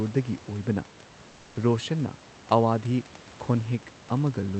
ꯀꯥꯟꯄꯨꯔꯗꯒꯤ ꯑꯣꯏꯕꯅ ꯔꯣꯁꯟꯅ ꯑꯋꯥꯙꯤ ꯈꯣꯟꯍꯦꯛ ꯑꯃꯒ